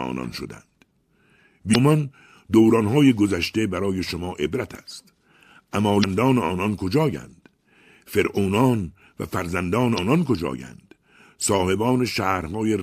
آنان شدند بیگمان دورانهای گذشته برای شما عبرت است امالیق فرزندان آنان کجایند فرعونان و فرزندان آنان کجایند صاحبان شهرهای